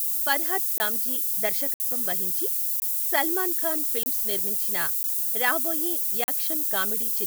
ఫర్హాద్ సామ్జీ దర్శకత్వం వహించి సల్మాన్ ఖాన్ ఫిల్మ్స్ నిర్మించిన రాబోయే యాక్షన్ కామెడీ